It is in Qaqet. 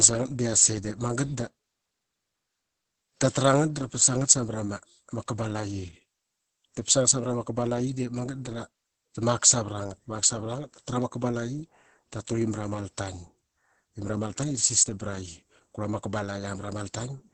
dansa ngat ba qiase. Diip magat da ra tra ngat da ra pasas ngat mra ma kabalayi. Ta pasa aa ngat sa mra Kabalayi da ra savra ngat ta mak savra ngat da ra tra ma. Kbalayi dra tu qi mra ma altaning. Da ra sistam pra qi. Kurla ma kabalaya mrama alting